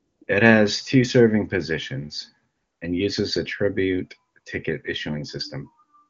It has two serving positions and uses the Tribute ticket issuing system.